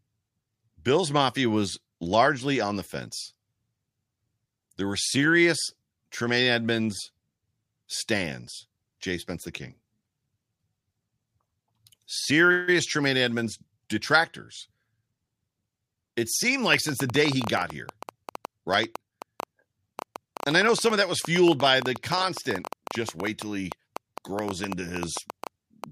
Bills Mafia was largely on the fence. There were serious Tremaine Edmunds stands. Jay Spence the King. Serious Tremaine Edmunds detractors. It seemed like since the day he got here, right? And I know some of that was fueled by the constant just wait till he grows into his